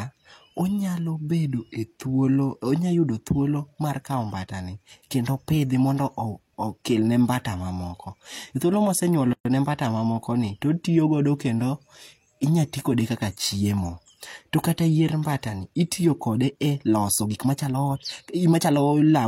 onyalo bedo e thuolo, onya yudo thuolo mar kao mbata ni kendo pidhe mondo okelne mbata mamoko.E thuolo mosenyuolone mbata moko gi otigo godo kendo onya tiyo go kaka chiemo to kata yier mbata ni itiyo kode e loso gik machalo ot, machalo lao